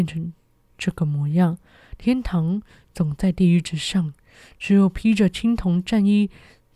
成这个模样？天堂总在地狱之上，只有披着青铜战衣，